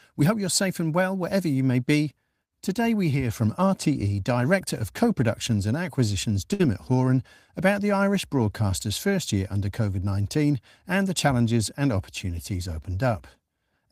We hope you're safe and well wherever you may be. Today, we hear from RTE Director of Co productions and Acquisitions Dermot Horan about the Irish broadcaster's first year under COVID 19 and the challenges and opportunities opened up.